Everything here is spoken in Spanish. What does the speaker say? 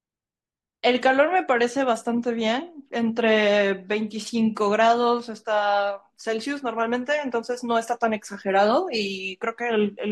El calor me parece bastante bien, entre 25 grados está Celsius normalmente, entonces no está tan exagerado y creo que el, el